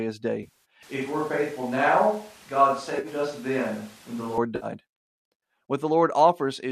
day. If we're faithful now, God saved us then when the Lord died. What the Lord offers